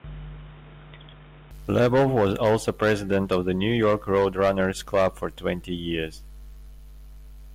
Lebow was also president of the New York Road Runners Club for twenty years.